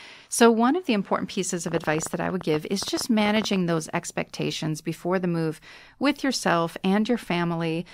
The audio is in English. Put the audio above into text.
so one of the important pieces of advice that i would give is just managing those expectations before the move with yourself and your family